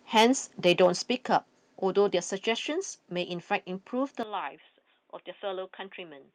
hence they don't speak up although their suggestions may in fact improve the lives of their fellow countrymen